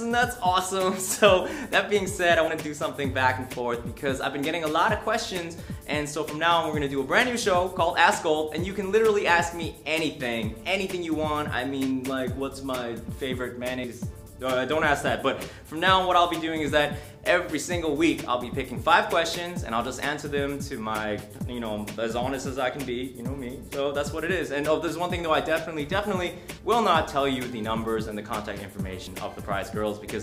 and that's awesome. So that being said, I wanna do something back and forth because I've been getting a lot of questions and so from now on we're gonna do a brand new show called Ask Gold and you can literally ask me anything, anything you want. I mean like what's my favorite mayonnaise uh, don't ask that. But from now on, what I'll be doing is that every single week, I'll be picking five questions and I'll just answer them to my, you know, as honest as I can be, you know me. So that's what it is. And oh, there's one thing though, I definitely, definitely will not tell you the numbers and the contact information of the prize girls because